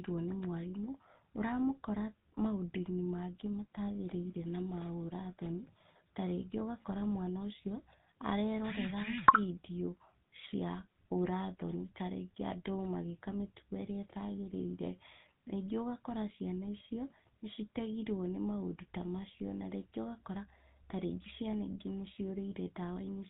nĩ mwarimũ, ũramũkora maũndũ-inĩ mangĩ matagĩrĩire na ma ũra thoni, ta rĩngĩ ũgakora mwana ũcio arerorera video cia ũra thoni, ta rĩngĩ andũ magĩka mĩtugo írĩa ĩtagĩrĩire, rĩngĩ ũgakora ciana icio nĩcitegirwo nĩ maũndũ ta macio, na rĩngĩ ũgakora ta rĩngĩ ciana ingĩ nĩciũrĩire ndawa-inĩ